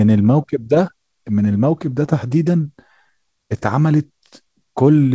الموكب ده من الموكب ده تحديدا اتعملت كل